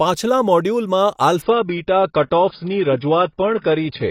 પાછલા મોડ્યૂલમાં alpha beta કટઑફ્સની રજૂઆત પણ કરી છે.